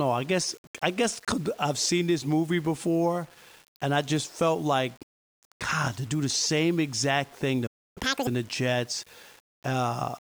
know. I guess. I guess I've seen this movie before, and I just felt like, God, to do the same exact thing the Packers and the Jets uh,